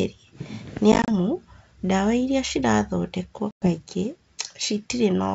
nĩamu, ndawa iria cirathondekwo kaingĩ, citirĩ na